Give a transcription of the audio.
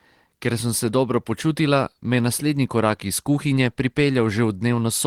Ker sem se dobro počutila, me je naslednji korak iz kuhinje pripeljal že v dnevno